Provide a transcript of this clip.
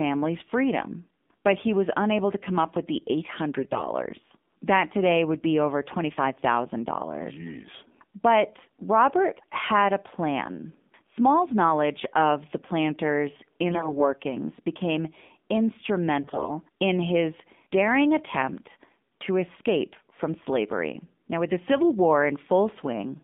family's freedom, but he was unable to come up with the $800. That today would be over $25,000. But Robert had a plan. Small's knowledge of the planter's inner workings became instrumental in his daring attempt to escape from slavery. Now, with the Civil War in full swing,